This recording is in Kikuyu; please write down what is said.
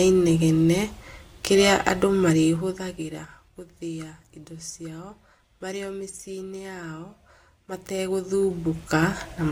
inegene kĩrĩa andũ marĩhũthagĩra gũthĩa indo ciao marĩ o mĩciĩnĩ yao mategũthumbũka na